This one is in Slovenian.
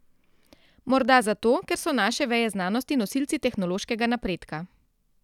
Morda zato, ker so naše veje znanosti nosilci tehnološkega napredka.